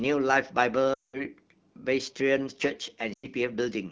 New Life Bible Presbyterian Church and P F Building